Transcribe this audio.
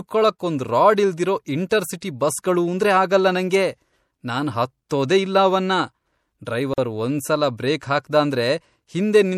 ಹಿಡ್ಕೊಳಕ್ ಒಂದ್ ರಾಡ್ ಇಲ್ದಿರೋ intercity ಬಸ್ಗಳೂಂದ್ರೇ ಆಗಲ್ಲ ನಂಗೆ, ನಾನ್ ಹತ್ತೋದೇ ಇಲ್ಲ ಅವನ್ನ. ಡ್ರೈವರ್ ಒಂದ್ಸಲ ಬ್ರೇಕ್ ಹಾಕ್ದಾಂದ್ರೆ ಹಿಂದೆ